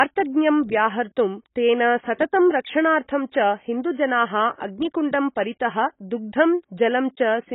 कार्तज्ञ्यं व्याहर्तुं, तेन सततं रक्षणार्थं च हिन्दुजनाः अग्निकुण्डं परितः दुग्धं जलं च